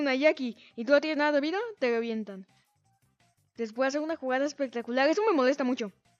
una Jackie y tú no tienes nada de vida, te revientan. Después hacer una jugada espectacular, eso me molesta mucho.